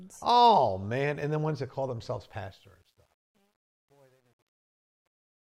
Oh, man. And the ones that call themselves pastor and stuff. Yeah. Boy, they make it even worse. But you know what?